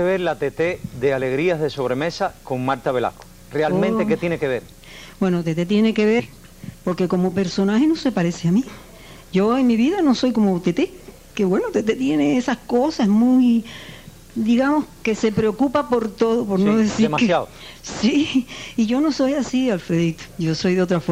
ver la TT de Alegrías de Sobremesa con Marta Velasco? ¿Realmente oh. qué tiene que ver? Bueno, TT tiene que ver ver porque como personaje no se parece a mí. Yo en mi vida no soy como Tete, que bueno, Tete tiene esas cosas muy, digamos, que se preocupa por todo, por no decir Que, sí, y yo no soy así, Alfredito, yo soy de otra